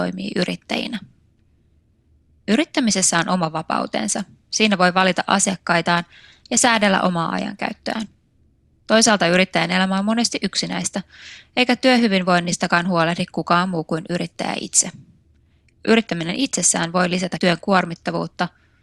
toimii yrittäjinä. Yrittämisessä on oma vapautensa. Siinä voi valita asiakkaitaan ja säädellä omaa ajankäyttöään. Toisaalta yrittäjän elämä on monesti yksinäistä, eikä työhyvinvoinnistakaan huolehdi kukaan muu kuin yrittäjä itse. Yrittäminen itsessään voi lisätä työn kuormittavuutta,